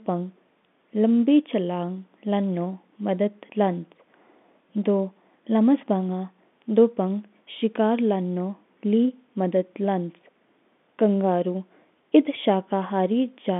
दोपंग लम्बी छलांग लानो मदद लॉन्च। दो लामस बांगा दोपंग शिकार लानों ली मदद लॉन्च। कंगारू इद शाकाहारी